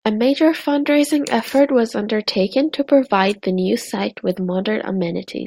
A major fund-raising effort was undertaken to provide the new site with modern amenities.